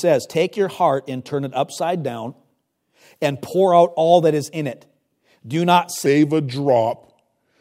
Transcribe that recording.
says take your heart and turn it upside down and pour out all that is in it. Do not save a drop.